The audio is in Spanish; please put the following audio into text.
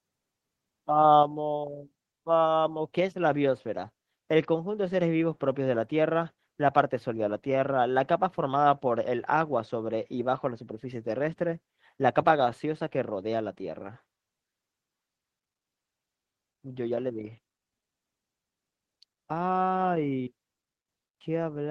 Vamos, vamos, ¿qué es la biosfera? El conjunto de seres vivos propios de la Tierra, la parte sólida de la Tierra, la capa formada por el agua sobre y bajo la superficie terrestre, la capa gaseosa que rodea la Tierra. Yo ya le dije. Ay, ¿qué